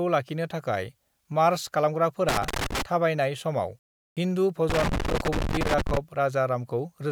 लाखिनो थाखाय मार्च खालामग्राफोरा थाबायनाय समाव हिन्दु भजन रघुपति राघव राजा रामखौ